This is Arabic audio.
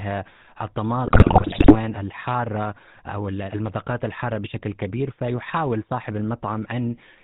الطماطم أو الألوان الحارة أو المذاقات الحارة بشكل كبير فيحاول صاحب المطعم أن